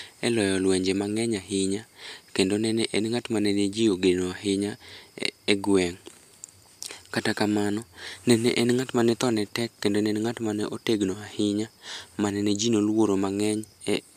e loyo lwenje mangeny ahinya kendo ne en ng'at. mane jii ogeno mangeny ahinya e gweng. Kata kamano ne en ng'at mane thone tek kendo ne en ng'at ma otegno ahinya mane ne jii noluoro mangeny